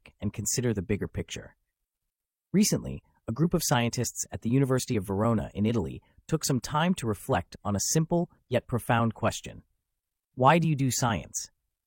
and consider the bigger picture. Recently, a group of scientists at the University of Verona in Italy took some time to reflect on a simple yet profound question Why do you do science?